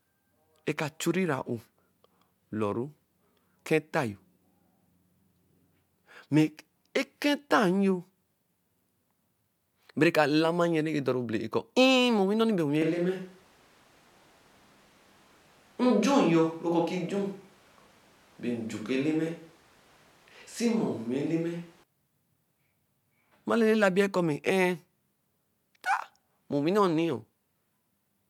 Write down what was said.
eka churiru a-o lɔru eka eta yo. Mɛ ɛka eta yo bɛ rẹ eka lama nyɛ. rɛ dɔri abele-e kɔ mmbb mɛ onwi nnɔ bɛ onwi Eleme. Si mɔ onwi Eleme, mba lele elabie kɔ err ta mɛ onwi nnɔ nior.